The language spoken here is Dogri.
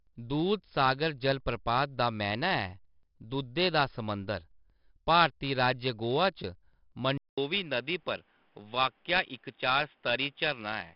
दूधसागर जलप्रपात दा मैह्‌‌‌ना ऐ "दुद्धै दा समुंदर" भारती राज्य गोवा च मंडोवी नदी पर वाक्या इक चार-स्तरी झरना ऐ।